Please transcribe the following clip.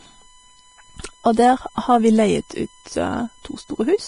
Og der har vi leiet ut to store hus.